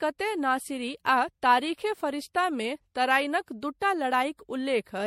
ए नासिरी आ तारिख़ ए फ़रिश्ता मे तराइनक दूटा लड़ाइक उल्लेख